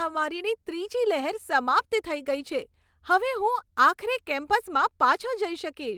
મહામારીની ત્રીજી લહેર સમાપ્ત થઈ ગઈ છે. હવે હું આખરે કેમ્પસમાં પાછો જઈ શકીશ.